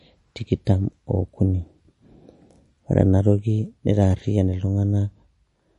tikitam okuni. Ore ena toki naitariyan iltung'ana